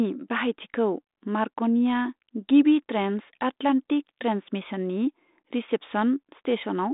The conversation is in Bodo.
बाहायथिखौ मार्क'निया गिबि ट्रेन्स आटलान्टिक ट्रेन्समिसननि रिसेपसन स्टेसनाव